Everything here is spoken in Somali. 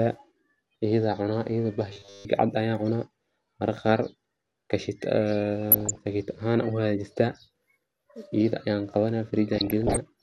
iyada cuna, sheyga cuna mararka qar kashita ahan uhadista, iyada ayan qawana firig ayan galina